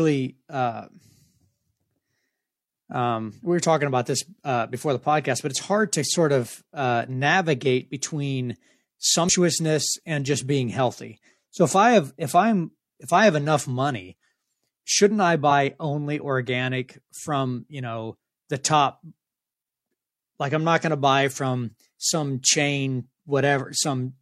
really. Uh, um, we were talking about this uh, before the podcast, but it's hard to sort of uh, navigate between sumptuousness and just being healthy. So if I have if I'm if I have enough money, shouldn't I buy only organic from you know the top? Like I'm not going to buy from some chain whatever some